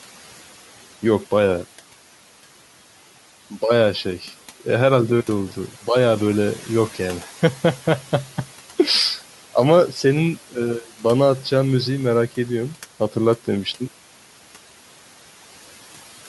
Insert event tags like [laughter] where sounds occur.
Yok baya baya şey. E, herhalde öyle oldu. Baya böyle yok yani. [laughs] Ama senin e, bana atacağın müziği merak ediyorum. Hatırlat demiştin.